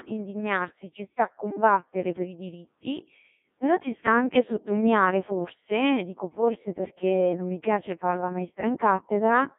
indignarsi, ci sta combattere per i diritti, però ci sta anche sottolineare forse, dico forse perché non mi piace fare la maestra in cattedra,